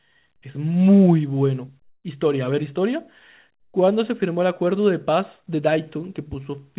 Es muy bueno. Historia, a ver, historia. ¿Cuándo se firmó el acuerdo de paz de Dayton que puso